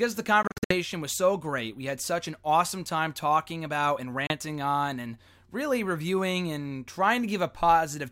the conversation was so great, we had such an awesome time talking about and ranting on and really reviewing and trying to give a positive